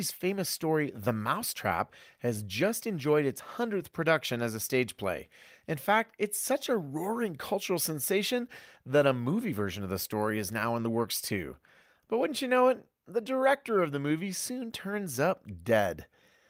famous story, The Mousetrap, has just enjoyed its 100th production as a stage play. In fact, it's such a roaring cultural sensation that a movie version of the story is now in the works too. But wouldn't you know it, the director of the movie soon turns up dead.